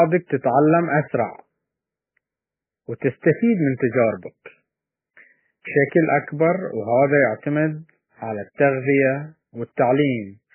تتعلم أسرع وتستفيد من تجاربك, بشكل أكبر وهذا يعتمد على التغذية والتعليم